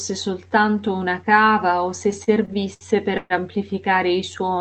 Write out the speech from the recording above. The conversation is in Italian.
soltanto una cava o se servisse per amplificare i suoni.